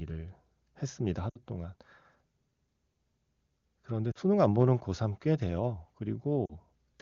얘기를 했습니다. 하루 동안. 그런데 수능 안 보는 고3 꽤 돼요. 그리고